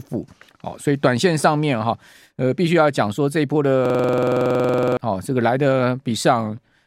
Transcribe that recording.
复，好，所以短线上面，哈，呃，必须要讲说这一波的哦，这个来的比上